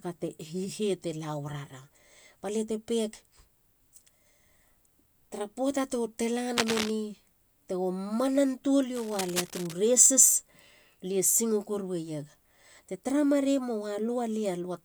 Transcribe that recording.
te hihete lawar ara. balia tepeg. tara poata te lanameni. tego manan tuol iowa lia turu resis. lie singo korueieg. te taramarei moalu alia. alua